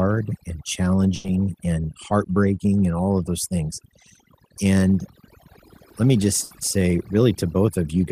hard and challenging and heartbreaking and all of those things. And let me just say really to both of you